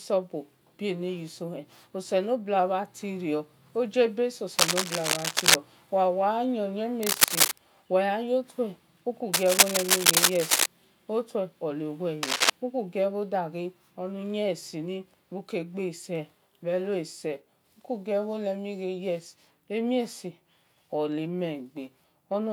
sobo bie ne yi shio ben oselobua bha ti rior osebe nososelobu bha ti rior wegha yey na si wel gha yotue oku gie bho lemi wel ghe yes otue ole wel yo oki gie bho len ghe oni yen esi ni oke-gbe se bhelue se okigie bho len ghe yes imhiesi olemegbe